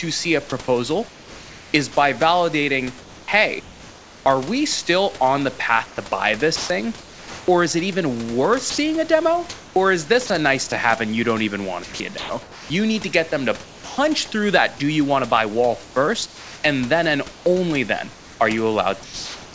to see a proposal is by validating hey, are we still on the path to buy this thing? Or is it even worth seeing a demo? Or is this a nice to have and you don't even want to see a demo? You need to get them to punch through that do you want to buy wall first, and then and only then are you allowed